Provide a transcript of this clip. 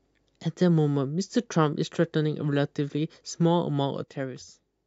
at the moment Mister Trump is threatening a relatively small amount of tariffs